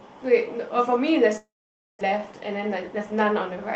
no wait no uh for me there's left and then like there's none on the